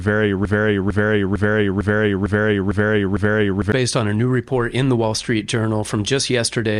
based on a new report in the Wall Street Journal from just yesterday